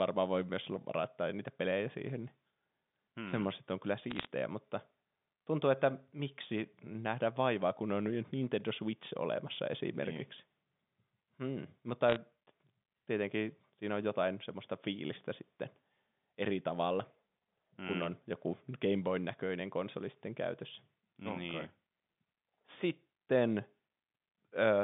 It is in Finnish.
varmaan voi myös laittaa niitä pelejä siihen. Hmm. Semmoiset on kyllä siistejä, mutta – tuntuu, että miksi nähdä vaivaa, kun on Nintendo Switch olemassa esimerkiksi. Niin. Hmm. Mutta tietenkin siinä on jotain semmoista fiilistä sitten eri tavalla, mm. kun on joku Game Boyn näköinen konsoli sitten käytössä. No, niin. Sitten ö,